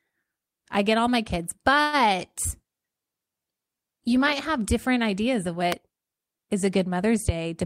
I get all my kids, but you might have different ideas of what is a good Mother's Day